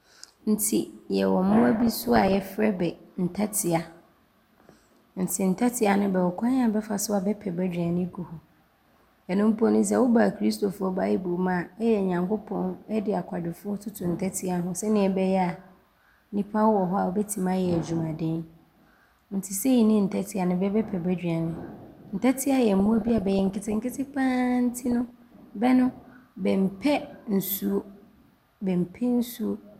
Nti yɛwɔ mmoa bi so a yɛfrɛ bɛ ntatea, nti ntatea no, bɛwɔ kwan a bɛfa so a bɛpɛ bɛ aduane gu hɔ. Ɔno mpo no sɛ woba akristofoɔ Bible mu a, ne Nyankopɔn de akwadwofoɔ ɔɔtoto ntatea ho sɛdeɛ ɔbɛyɛ a nnipa wowɔ hɔ a, wobɛtim ayɛ adwumaden nti dei ne ntatea no bɛpɛ bɛ aduane, ntatea yɛ mmoa bi a bɛyɛ nketenkete pa ara nti no bɛ no, bɛmpɛ nsuo. Bɛmpɛ nsuo